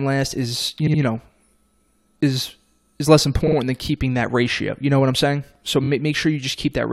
lasts is, you know, is is less important than keeping that ratio. You know what I'm saying? So make, make sure you just keep that